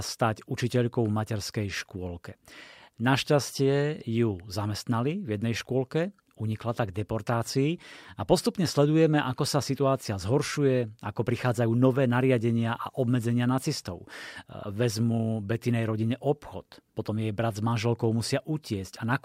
stať učiteľkou v materskej škôlke. Našťastie ju zamestnali v jednej škôlke, unikla tak deportácii a postupne sledujeme, ako sa situácia zhoršuje, ako prichádzajú nové nariadenia a obmedzenia nacistov. E, vezmu Betinej rodine obchod, potom jej brat s manželkou musia utiesť a